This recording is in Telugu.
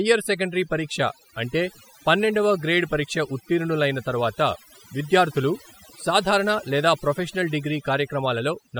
హయ్యర్ సెకండరీ పరీక్ష అంటే పన్నెండవ గ్రేడ్ పరీక్ష ఉత్తీర్ణులైన తరువాత, విద్యార్థులు సాధారణ లేదా ప్రొఫెషనల్ డిగ్రీ కార్యక్రమాలలో